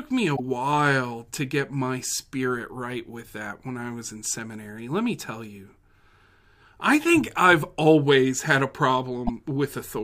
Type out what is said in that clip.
me a while to get my spirit right with that when I was in seminary. Let me tell you. I think I've always had a problem with